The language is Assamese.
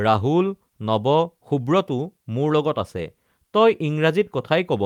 ৰাহুল নৱ সুব্ৰতো মোৰ লগত আছে তই ইংৰাজীত কথাই কব